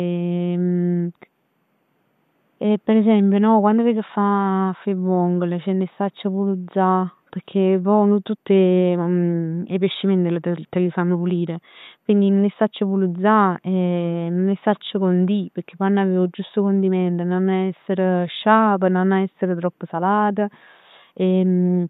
E per esempio no? Quann veg 'e fa 'e vongol nun 'e sacc pulezzà, pecchè pò nun tutt 'e pescivendoli te li sanno pulire. Quindi nun 'e sacc pulizzà e nun 'e sacc condì pecchè poj hann avè 'o giusto condimento. Nun hann essere sciapi, nun hann essere troppo salat. Chell